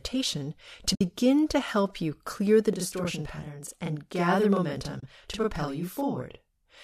meditation to begin to help you clear the distortion patterns and gather momentum to propel you forward.